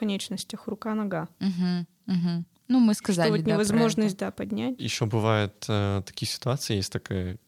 конечностях, рука-нога. Угу. Угу. Ну, мы сказали, что вот да, невозможность, да, поднять. Еще бывают э, такие ситуации, есть такая